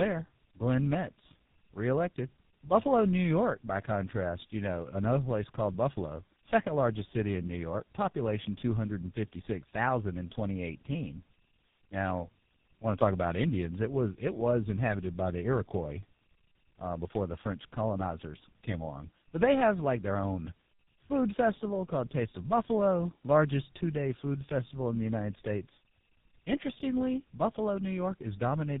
there, Glenn Metz, reelected. Buffalo, New York, by contrast, you know, another place called Buffalo, second largest city in New York, population 256,000 in 2018. Now, want to talk about Indians? It was it was inhabited by the Iroquois uh, before the French colonizers came along, but they have like their own food festival called Taste of Buffalo, largest two day food festival in the United States. Interestingly, Buffalo, New York is dominated